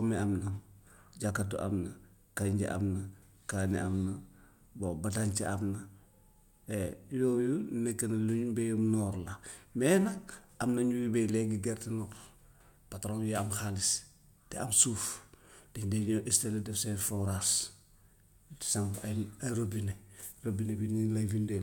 am na, jakato am na, kanja am na, kaani am na, boo batanse am na et loolu nekk na lu ñu béyam noor la. Mais nag am na ñuy béy léegi gerte noor, patrons yi am xaalis te am suuf, dañ dee ñëw insaller def seen fooraas, samp ay ay robine, robine bi noonu lay windeelu